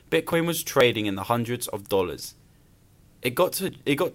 Bitcoin was trading in the hundreds of dollars. It got to it got